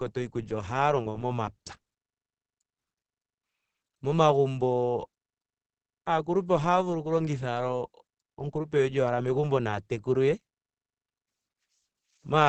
iikulya ohaa longo momapya. momagumbo aakulupe ohaa vulu longitha owala. omukulupe eli owala megumbo naatekulu ye.